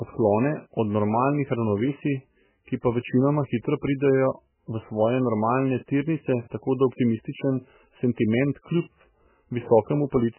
odklone od normalnih ravnovesij, ki pa večinoma hitro pridejo v svoje normalne tirnice, tako da optimističen sentiment, kljub visokemu